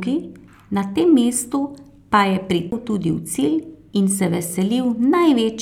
na tem mestu pa je pritekel tudi v cilj in se veselil največjega